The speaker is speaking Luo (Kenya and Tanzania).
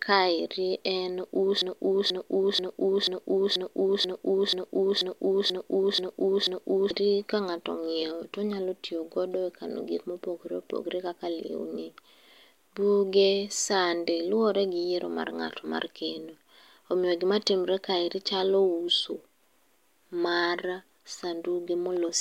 kaeri en uso gieri ka ng'ato ong'iewo tonyalo tiyogodo e kano gik mopogore opogore kaka lewni, buge, sande luwore gi yiero mar ng'ato mar keno. Omiyo gima timore kaeri chalo uso mar sanduge molos